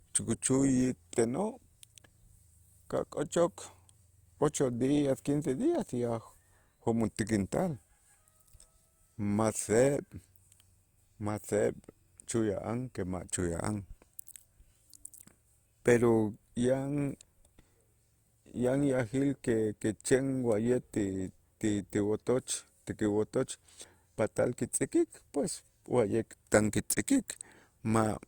kuchuyiktenoo' ka' k'ochok ocho días, quince días ya jo'mo' tikintal, ma' seeb', ma' seeb' chuya'an, que ma' chuya'an, pero yan yan yajil que que chen wa'ye' ti ti ti wotoch tikiwotoch patal kitz'äkik pues, wa'ye' tan kitz'äkik ma'